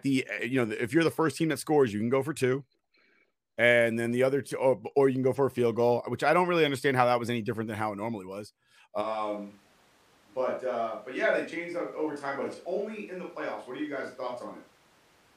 the you know if you're the first team that scores, you can go for two, and then the other two, or, or you can go for a field goal, which I don't really understand how that was any different than how it normally was. Um, but uh, but yeah, they changed up over time, but it's only in the playoffs. What are you guys' thoughts on it?